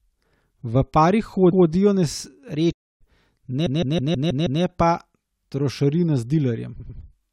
V parih hodijo nesreče, ne pa trošarina z dilerjem.